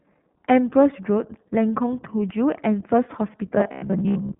Empress Road Lengkong Tujuh and First Hospital Avenue